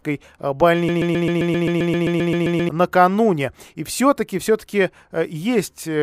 больнице. накануне. И все-таки, все-таки есть